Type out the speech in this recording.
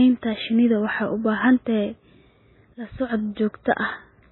shinnidu waxay u baahan tahay la socodka joogtada ah.